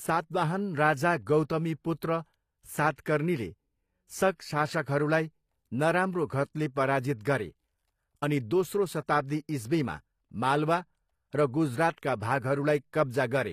सातवाहन राजा गौतमीपुत्र सातकर्नीले सक शासकहरूलाई नराम्रो घतले पराजित गरे अनि दोस्रो शताब्दी इस्वीमा मालवा र गुजरातका भागहरूलाई कब्जा गरे।